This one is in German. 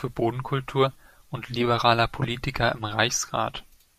für Bodenkultur und liberaler Politiker im Reichsrat.